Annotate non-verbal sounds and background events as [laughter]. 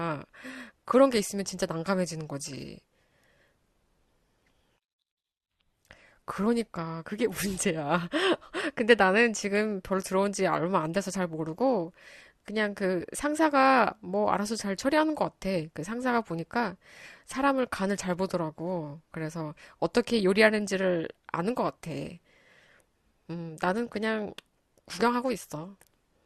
그런 게 있으면 진짜 난감해지는 거지. 그러니까 그게 [laughs] 문제야. 근데 나는 지금 별로 들어온 지 얼마 안 돼서 잘 모르고 그냥 그 상사가 뭐 알아서 잘 처리하는 것 같아. 그 상사가 보니까 사람을 간을 잘 보더라고. 그래서 어떻게 요리하는지를 아는 것 같아. 음, 나는 그냥 구경하고 있어.